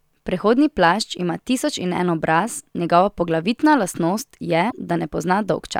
Prehodni plašč ima tisoč in en obraz, njegova poglavitna lastnost je, da ne pozna